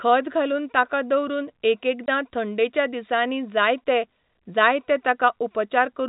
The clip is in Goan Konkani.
खत घालून ताका दवरून एकएकदां थंडेच्या दिसांनी जायते, जायते ताका उपचार